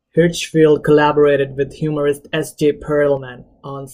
Hirschfeld collaborated with humorist S. J. Perelman on